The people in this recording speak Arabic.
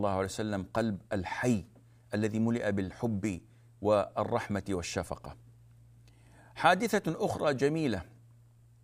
الله عليه وسلم قلب الحي الذي ملئ بالحب والرحمه والشفقه. حادثه اخرى جميله